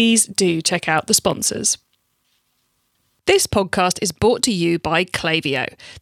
please do check out the sponsors. This podcast is brought to you by Klaviyo,